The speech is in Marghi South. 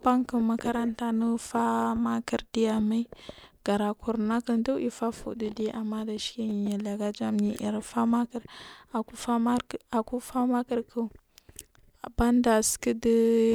makaranta anufaa makri ɗiyamai gara kunnak ɗuifah fudia ɗe amma ɗashike yalega jam yi iyur famakir ɗe amma ɗashike yalega jam yi iyur famakir aku fali makir ku banɗasik luɗ